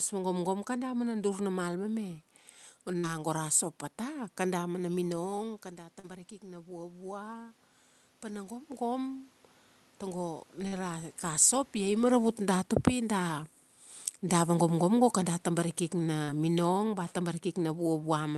va gomgom kada mana dur na mal mame. Ona go ra sop pata, kada mana minong, kada tabarikik na vuavua, pana gomgom. Tago na ra ika sop, ia i maravut dat upi da, da vagomgom go kada tabarikik na minong ba tabarikik na vuavua